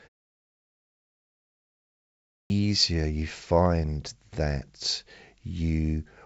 easier you find that you